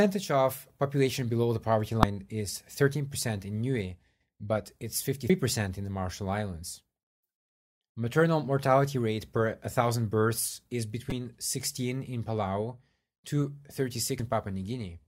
percentage of population below the poverty line is 13% in Niue, but it's 53% in the Marshall Islands. Maternal mortality rate per 1,000 births is between 16 in Palau to 36 in Papua New Guinea.